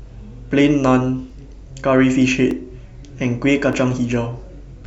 Plain Naan Curry Fish Head and Kueh Kacang Hijau